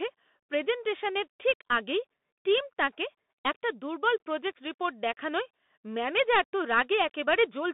প্রেজেন্টেশনের ঠিক আগেই টিম তাঁকে একটা দুর্বল প্রজেক্ট রিপোর্ট দেখানোয় ম্যানেজার তো রাগে একেবারে